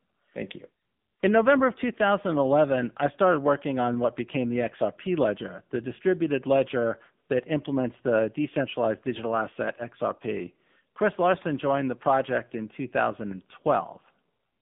Thank you. In November of 2011, I started working on what became the XRP ledger, the distributed ledger that implements the decentralized digital asset XRP. Chris Larsen joined the project in 2012.